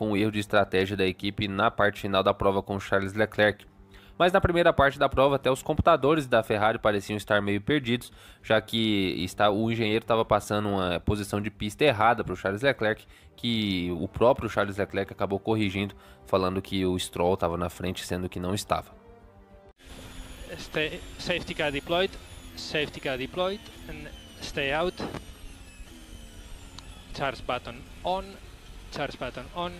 com o erro de estratégia da equipe na parte final da prova com Charles Leclerc. Mas na primeira parte da prova, até os computadores da Ferrari pareciam estar meio perdidos, já que está, o engenheiro estava passando uma posição de pista errada para o Charles Leclerc, que o próprio Charles Leclerc acabou corrigindo, falando que o Stroll estava na frente, sendo que não estava. Safety car deployed. safety car deployed and stay out. Charge button on, charge button on